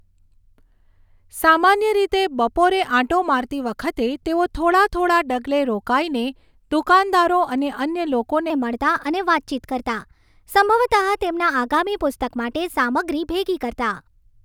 સામાન્ય રીતે બપોરે આંટો મારતી વખતે તેઓ થોડા થોડા ડગલે રોકાઈને દુકાનદારો અને અન્ય લોકોને મળતા અને વાતચીત કરતા, સંભવતઃ તેમના આગામી પુસ્તક માટે સામગ્રી ભેગી કરતા.